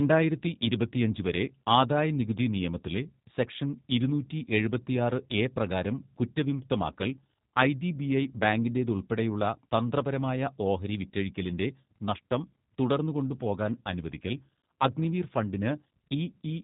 രണ്ടായിരത്തി ഇരുപത്തിയഞ്ച്‌ വരെ ആദായനികുതി നിയമത്തിലെ സെക്ഷൻ ഇരുന്നൂറ്റി എഴുപത്തിയാറ്‌ എ പ്രകാരം കുറ്റവിമുക്തമാക്കൽ, ഐഡിബിഐ ബാങ്കിന്റേതുൾപ്പെടെയുള്ള തന്ത്രപരമായ ഓഹരി വിറ്റഴിക്കലിന്റെ നഷ്ടം തുടർന്ന് കൊണ്ട് പോകാൻ അനുവദിക്കൽ, അഗ്നിവീർ ഫണ്ടിന് ഇഇഇ